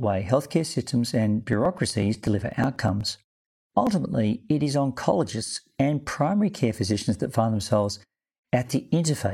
way healthcare systems and bureaucracies deliver outcomes. Ultimately, it is oncologists and primary care physicians that find themselves at the interface